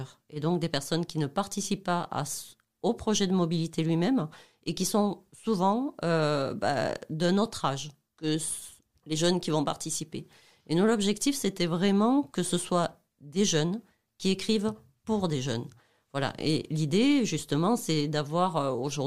et donc des personnes qui ne participent pas au projet de mobilité lui-même, et qui sont souvent bah, d'un autre âge que les jeunes qui vont participer. Et nous, l'objectif, c'était vraiment que ce soit des jeunes qui écrivent pour des jeunes. Voilà. Et l'idée, justement, c'est d'avoir euh, aujourd'hui,